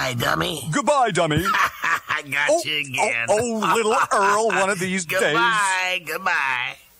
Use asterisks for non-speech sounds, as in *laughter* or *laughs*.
dummy. Goodbye, dummy. *laughs* I got oh, you oh, again. Oh, oh little Earl, one of these *laughs* goodbye, days. Goodbye. Goodbye.